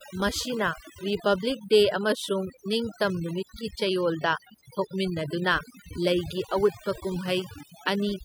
ꯃꯁꯤꯅ republic day ꯑꯃꯁꯨꯡ ꯅꯤꯡꯇꯝ ꯅꯨꯃꯤꯠꯀꯤ ꯆꯌꯣꯜꯗ ꯊꯣꯛꯃꯤꯟꯅꯗꯨꯅ ꯂꯩꯒꯤ ꯑꯎꯠꯄ ꯀꯨꯝꯍꯩ ꯑꯅꯤ